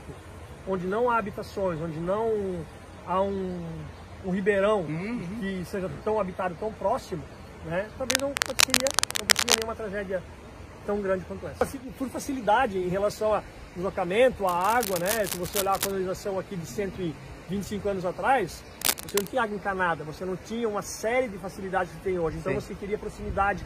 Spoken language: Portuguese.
onde não há habitações, onde não há um, um ribeirão uhum. que seja tão habitado, tão próximo, né? talvez não aconteceria, não aconteceria nenhuma tragédia tão grande quanto essa. Por facilidade em relação ao deslocamento, a água, né? Se você olhar a colonização aqui de 125 anos atrás, você não tinha água encanada, você não tinha uma série de facilidades que tem hoje. Então Sim. você queria proximidade